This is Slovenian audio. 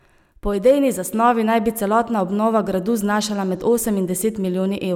Po idejni zasnovi naj bi celotna obnova gradu znašala med osem in deset milijoni